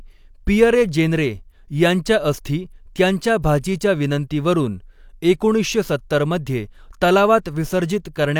पिअरे Jeanneret यांच्या अस्थी त्यांच्या भाचीच्या विनंतीवरून एकोणीसशे सत्तर मध्ये तलावात विसर्जित करण्यात